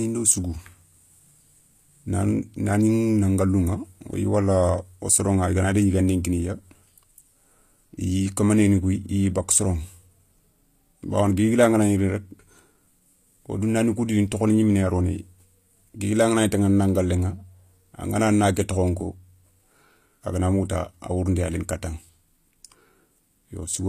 do sougou, nani, nani ηa nan galou ηa woyi wala wo soroηa i ga na daga yiganden kiniya, i yi kamaneni kou i yi bakka soro bawoni guili guili an gana gni riini rek. Nani kou dou i na tokhoni gnimeni ya roni ya, guili giili an gana gni taghana na ngaleηa, an gana na ké tokhon ko a ga na mougou ta a wourounté gna ntaηana kataηa. Sougo